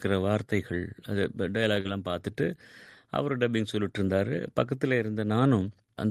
வார்த்தைகள் அது எல்லாம் பார்த்துட்டு அவர் டப்பிங் சொல்லிட்டு இருந்தார் பக்கத்தில் இருந்த நானும் அந்த